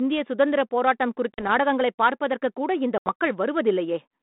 இந்திய சுதந்திரப் போராட்டம் குறித்த நாடகங்களை பார்ப்பதற்கு கூட இந்த மக்கள் வருவதில்லையே